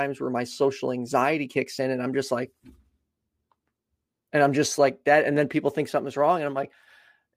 times where my social anxiety kicks in and I'm just like, and I'm just like that. And then people think something's wrong. And I'm like,